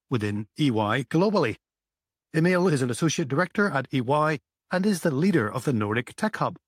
within EY globally. Emil is an associate director at EY and is the leader of the Nordic Tech Hub,